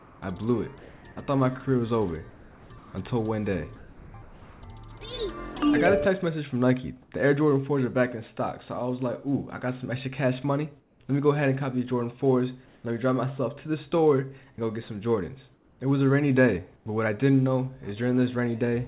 I blew it. I thought my career was over. Until one day. I got a text message from Nike. The Air Jordan 4s are back in stock, so I was like, ooh, I got some extra cash money. Let me go ahead and copy the Jordan 4s. Let me drive myself to the store and go get some Jordans. It was a rainy day, but what I didn't know is during this rainy day,